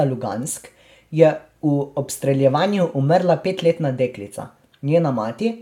Lugansk je v obstreljevanju umrla petletna deklica, njena mati